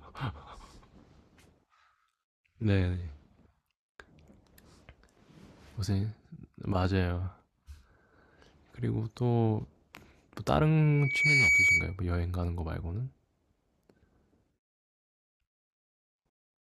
네, 요새 맞아요. 그리고 또뭐 다른 취미는 없으신가요? 뭐 여행 가는 거 말고는?